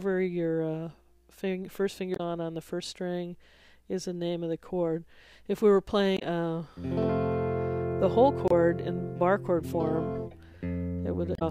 your uh, fing first fingers on on the first string is the name of the chord. If we were playing uh, the whole chord in bar chord form, it would also